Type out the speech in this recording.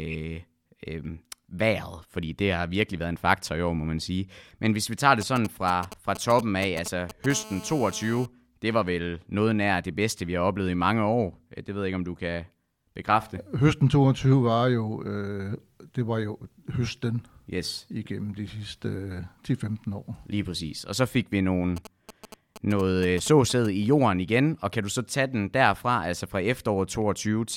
øh, øh, vejret, fordi det har virkelig været en faktor i år, må man sige. Men hvis vi tager det sådan fra, fra toppen af, altså høsten 22, det var vel noget nær det bedste, vi har oplevet i mange år. Øh, det ved jeg ikke, om du kan bekræfte. Høsten 22 var jo, øh, det var jo høsten yes. igennem de sidste øh, 10-15 år. Lige præcis. Og så fik vi nogle, noget øh, såsæd i jorden igen, og kan du så tage den derfra, altså fra efteråret 22